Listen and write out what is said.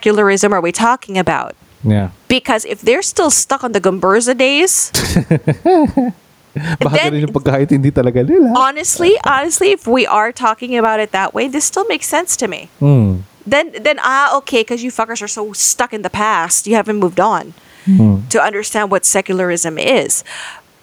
secularism are we talking about? Yeah. Because if they're still stuck on the Gomburza days, then, Honestly, honestly, if we are talking about it that way, this still makes sense to me. Mm. Then, then ah, okay, because you fuckers are so stuck in the past, you haven't moved on. Mm. to understand what secularism is.